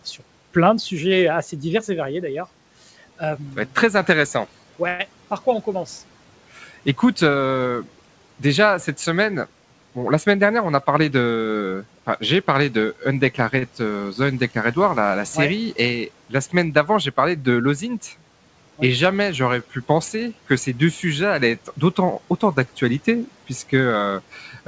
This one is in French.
Sur plein de sujets assez divers et variés d'ailleurs. ça va être très intéressant. Ouais, par quoi on commence Écoute, Déjà, cette semaine, bon, la semaine dernière, on a parlé de. Enfin, j'ai parlé de Undeclared, euh, The Undeclared War, la, série, et la semaine d'avant, j'ai parlé de Losint. Et jamais j'aurais pu penser que ces deux sujets allaient être d'autant autant d'actualité, puisque euh,